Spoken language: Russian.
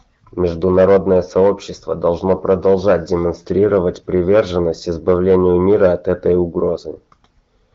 Международное сообщество должно продолжать демонстрировать приверженность избавлению мира от этой угрозы.